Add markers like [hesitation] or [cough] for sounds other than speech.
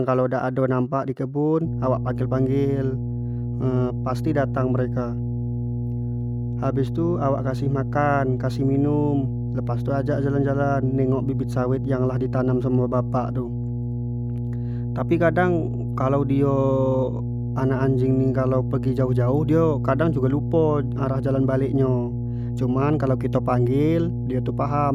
kalau dak ado nampak di kebun awak panggil-panggil [hesitation] pasti datang mereko, habis tu awak kaish makan kasih minum lepas tu kito ajak jalan-jalan nengok bibit sawit yang lah ditanam samo bapak tu, tapi kadang kalau dio anak anjing kalua pergi jauh-juuh tu kadang jugo lupo arah jalan balek nyo cuman kalo kito panggil dio tu paham